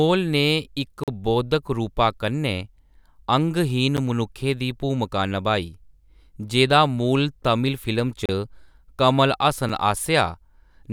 ने इक बौद्धक रूपा कन्नै अंगहीन मनुक्खै दी भूमिका नभाई, जेह्‌‌दा मूल तमिल फिल्म च कमल हासन आसेआ